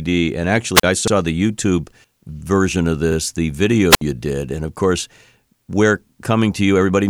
CD. And actually, I saw the YouTube version of this, the video you did. And of course, we're coming to you. Everybody